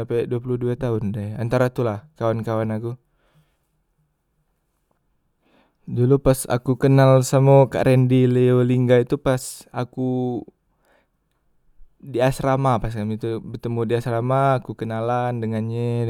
ape due poloh tige taon deh antara tu la kawan- kawan aku. Dolo pas aku kenal samo kak rendi, leo, lingga itu pas aku di asrama pas kami tu betemu di asrama aku kenalan dengan nye